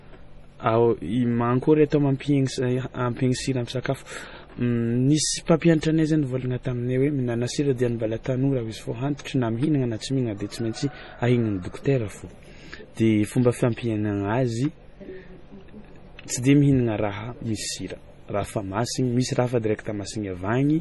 I mankôry atao mampihegny s- ampihegny sira am'sakafo nisy mpampianatranay zany nivôlagna taminay hoe mihinana sira dieny mbola tanory hozy fao antitry na mihinagna na tsy mihinagna de tsy maintsy ahegnan'ny dokotera fao de fomba fampihenagna azy tsy de mihinagna raha misy sira, raha fa masigny misy raha fa direkta masigna avy agny